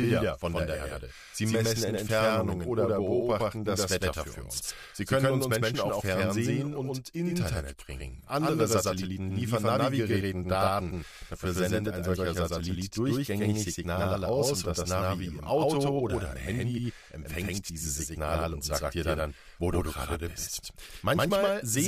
Bilder von der Erde. Sie messen Entfernungen oder beobachten das Wetter für uns. Sie können uns Menschen auch Fernsehen und Internet bringen. Andere Satelliten liefern Navigeräten Daten. Dafür sendet ein solcher Satellit durchgängig Signale aus und das Navi im Auto oder im Handy empfängt diese Signale und sagt dir dann, wo du gerade bist. Manchmal